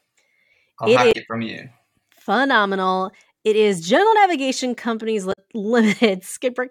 I'll it have it from you phenomenal. It is Jungle Navigation Company's Limited Skipper